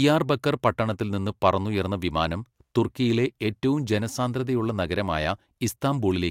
Diyarbakir പട്ടണത്തിൽ നിന്ന് പറന്നുയർന്ന വിമാനം തുർക്കിയിലെ ഏറ്റവും ജനസാന്ദ്രതയുള്ള നഗരമായ ഇസ്താംബൂളിലേക്ക്